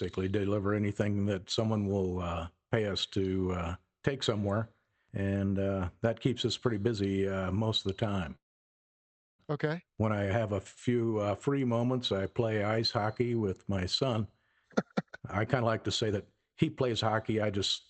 basically deliver anything that someone will uh, pay us to uh, take somewhere. And uh, that keeps us pretty busy uh, most of the time. Okay. When I have a few uh, free moments, I play ice hockey with my son I kind of like to say that he plays hockey. I just